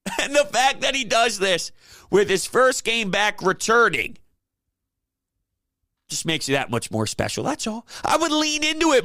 And the fact that he does this with his first game back returning just makes you that much more special. That's all. I would lean into it